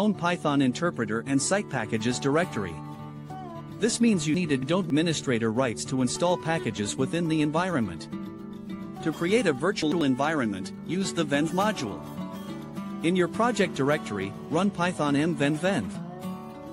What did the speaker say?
own Python interpreter and site packages directory. This means you don't need administrator rights to install packages within the environment. To create a virtual environment, use the Venv module. In your project directory, run python mvenvenv.